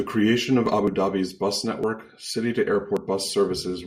the creation of Abu Dhabi's bus network, city-to-airport bus services